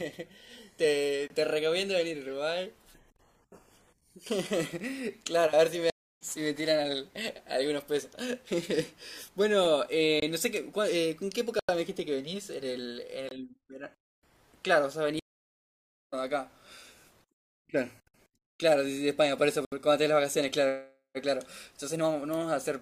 Te, te recomiendo venir, a Uruguay. Claro, a ver si me si me tiran al- algunos pesos. Bueno, eh, no sé qué, cua- eh, ¿en qué época me dijiste que venís? En el, en el verano. Claro, o sea, venir de acá. Claro. Claro, sí, sí, de España, por eso, cuando tenés las vacaciones, claro, claro. Entonces no, vamos- no vamos a hacer